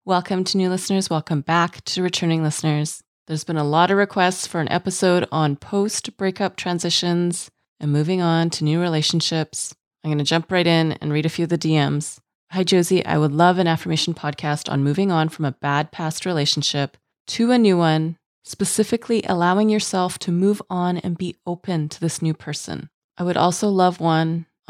Welcome to new listeners. Welcome back to returning listeners. There's been a lot of requests for an episode on post breakup transitions and moving on to new relationships. I'm going to jump right in and read a few of the DMs. Hi, Josie. I would love an affirmation podcast on moving on from a bad past relationship to a new one, specifically allowing yourself to move on and be open to this new person. I would also love one